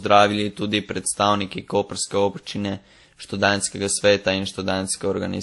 pozdravili tudi predstavniki koprske občine, študentskega sveta in študentske